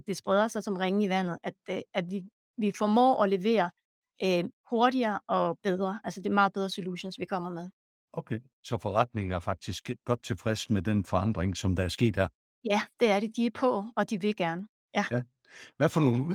det spreder sig som ringe i vandet, at, øh, at vi, vi formår at levere øh, hurtigere og bedre. Altså det er meget bedre solutions, vi kommer med. Okay, så forretningen er faktisk godt tilfreds med den forandring, som der er sket her. Ja, det er det. De er på, og de vil gerne. Ja. ja. Hvad for nogle